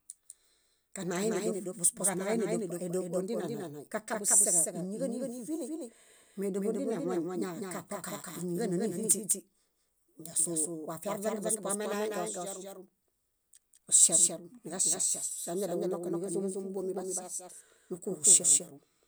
édoba, busupo kaɭayen édoḃ. Édoḃodineɭaĩ kakabusiseġa íñiġanivili. Méedoḃondinehuoñ ñakaṗoko íñiġananiɭiźi. Ñásoo wafiaruźangen busupo, wamenayangen óŝarum, niġaŝias, siġadiaġunõka níġazomuġuṗubomi baŝias níkuġuŝiarum.